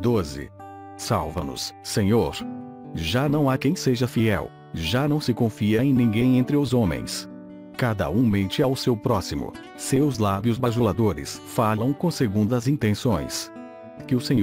12. Salva-nos, Senhor. Já não há quem seja fiel. Já não se confia em ninguém entre os homens. Cada um mente ao seu próximo. Seus lábios bajuladores falam com segundas intenções. Que o Senhor